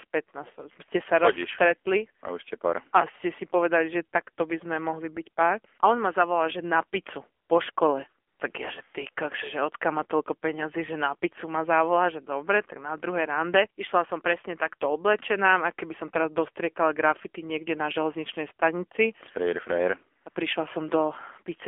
14-15, ste sa raz stretli. A už ste pár. A ste si povedali, že takto by sme mohli byť pár. A on ma zavolal, že na picu po škole. Tak ja, že ty kakže, že odka má toľko peňazí, že na pizzu ma zavolá, že dobre, tak na druhé rande. Išla som presne takto oblečená, a keby som teraz dostriekal grafity niekde na železničnej stanici. Sprejer, frajer. A prišla som do